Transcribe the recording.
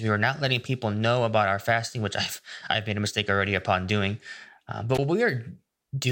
we are not letting people know about our fasting, which I've I've made a mistake already upon doing, uh, but what we are